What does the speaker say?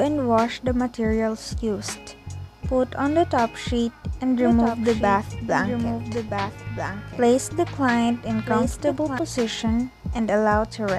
and wash the materials used. Put on the top sheet and remove the bath blanket. Place the client in comfortable position and allow to